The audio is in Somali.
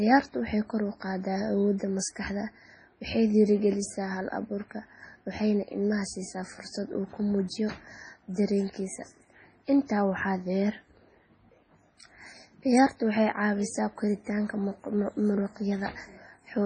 Ciyaartu waxay kor u qaaddaa awoodda maskaxda, waxay dhiirigelisaa hal abuurka, waxayna ilmaha siisaa fursad uu ku muujiyo dareenkiisa. Intaa waxaa dheer ciyaartu waxay caawisaa koritaanka muruqyada,